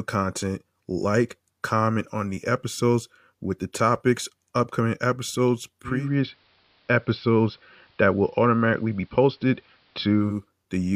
content, like, comment on the episodes with the topics, upcoming episodes, previous episodes that will automatically be posted to the